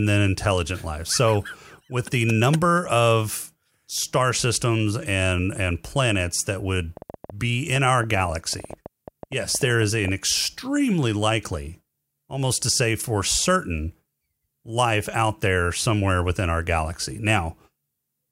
then intelligent life. So, with the number of star systems and and planets that would be in our galaxy, yes, there is an extremely likely, almost to say for certain, life out there somewhere within our galaxy. Now,